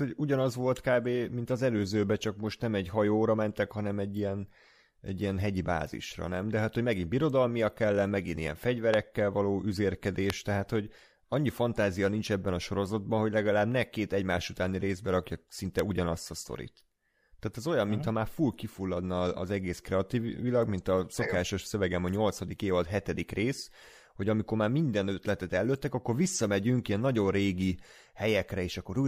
hogy ugyanaz volt kb. mint az előzőbe, csak most nem egy hajóra mentek, hanem egy ilyen egy ilyen hegyi bázisra, nem? De hát, hogy megint birodalmiak kell, megint ilyen fegyverekkel való üzérkedés, tehát, hogy annyi fantázia nincs ebben a sorozatban, hogy legalább ne két egymás utáni részbe rakja szinte ugyanazt a sztorit. Tehát ez olyan, mintha mhm. már full kifulladna az egész kreatív világ, mint a szokásos szövegem a nyolcadik évad hetedik rész, hogy amikor már minden ötletet előttek, akkor visszamegyünk ilyen nagyon régi helyekre, és akkor újra